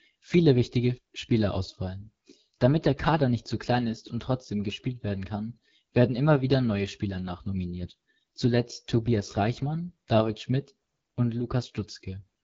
viele wichtige Spieler ausfallen. Damit der Kader nicht zu klein ist und trotzdem gespielt werden kann, werden immer wieder neue Spieler nachnominiert, zuletzt Tobias Reichmann, David Schmidt und Lukas Stutzke.